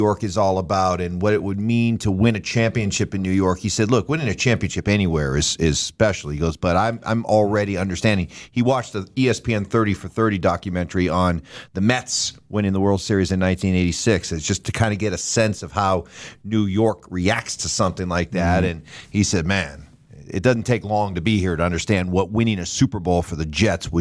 York is all about and what it would mean to win a championship in New York. He said, "Look, winning a championship anywhere is is special." He goes, "But I'm I'm already understanding." He watched the ESPN 30 for 30 documentary on the Mets winning the World Series in 1986. It's just to kind of get a sense of how New York reacts to something like that mm-hmm. and he said, "Man, it doesn't take long to be here to understand what winning a Super Bowl for the Jets